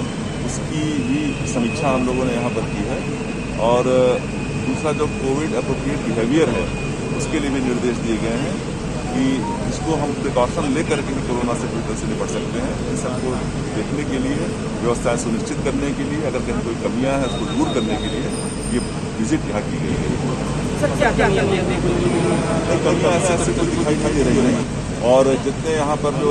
उसकी भी समीक्षा हम लोगों ने यहाँ पर की है और दूसरा जो कोविड अप्रोप्रिएट बिहेवियर है उसके लिए भी निर्देश दिए गए हैं कि इसको हम प्रिकॉशन ले करके ही कोरोना से फिर से निपट सकते हैं इन सबको देखने के लिए व्यवस्थाएं सुनिश्चित करने के लिए अगर कहीं कोई कमियां हैं उसको दूर करने के लिए ये विजिट यहाँ की गई है सर क्या कमियां देखने को मिली यहाँ नहीं कमियां ऐसे कभी कोई दिखाई नहीं दे रही हैं और जितने यहाँ पर जो